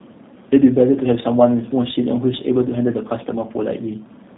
it'll be better to have someone as more senior who's able to handle the customer politely